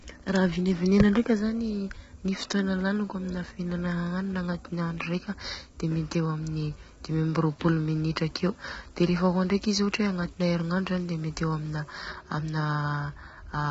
Ra vinevinena ndreka zany i fotôna laniniko amina finanana hanina agnatina andro reka an, de mety eo amin'ny dimy aby roapolo, de rehefa kôa ndreka izy ohatra agnatina erignandro de mety eo amina